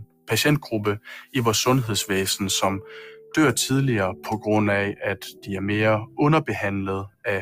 patientgruppe i vores sundhedsvæsen, som dør tidligere på grund af, at de er mere underbehandlet af